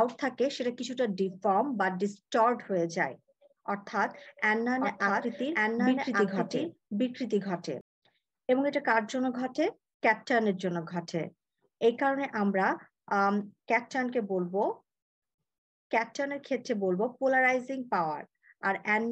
থাকে সেটা কিছুটা ডিফর্ম বা ডিস্টর্ড হয়ে যায় অর্থাৎ অ্যানায়নের আকৃতির বিকৃতি ঘটে এবং এটা কার জন্য ঘটে ক্যাপচায়নের জন্য ঘটে এই কারণে আমরা ক্যাপচায়নকে বলবো ক্যাপচায়নের ক্ষেত্রে বলবো পোলারাইজিং পাওয়ার আর